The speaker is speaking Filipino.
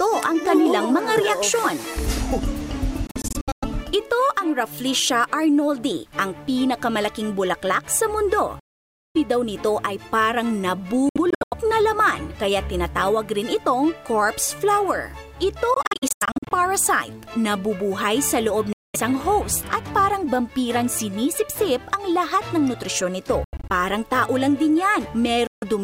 ang kanilang mga reaksyon. Ito ang Rafflesia arnoldi, ang pinakamalaking bulaklak sa mundo. daw nito ay parang nabubulok na laman, kaya tinatawag rin itong corpse flower. Ito ay isang parasite na bubuhay sa loob ng isang host at parang bampirang sinisipsip ang lahat ng nutrisyon nito. Parang tao lang din yan. Merong